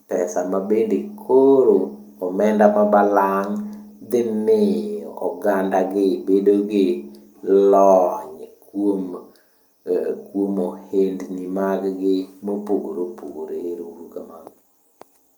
Pesa ma bende koro ,omenda mabalang'. Dhimiyo ogandagi bedo gi lony kuom ohendni maggi mopogore opogore. Ero uru kamano.